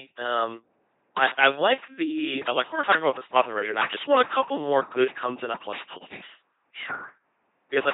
Um, I, I like the I like what we're talking about with this Moth version. I just want a couple more good comes into play abilities. Sure. Because like